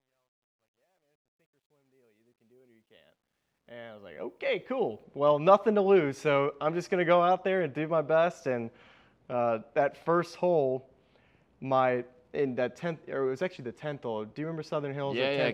else that was like, yeah, man, it's a sink or swim deal. You either can do it or you can't. And I was like, okay, cool. Well, nothing to lose. So I'm just going to go out there and do my best. And uh, that first hole, my in that tenth, or it was actually the tenth hole. Do you remember Southern Hills? Yeah, yeah. It